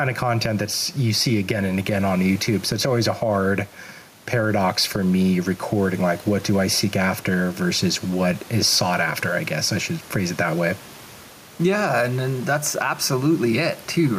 of content that's you see again and again on YouTube. So it's always a hard paradox for me recording like what do I seek after versus what is sought after, I guess I should phrase it that way. Yeah, and then that's absolutely it too,